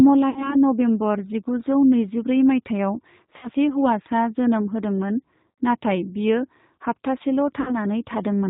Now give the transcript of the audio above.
कमलाया नबेम्बर जिगुजौ नैजिब्रै माइथायाव सासे हौवासा जोनोम होदोंमोन, नाथाय बियो हाफथासेल' थांनानै थादोंंमोन।